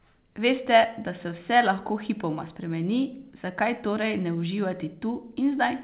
Veste, da se vse lahko hipoma spremeni, zakaj torej ne uživati tu in zdaj?